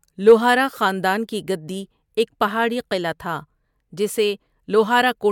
لوہارا خاندان کی گدی ایک پہاڑی قلعہ تھا جسے لوہارا